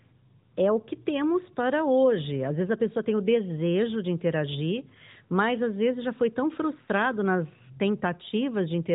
é o que temos para hoje. Às vezes a pessoa tem o desejo de interagir, mas às vezes já foi tão frustrado nas tentativas de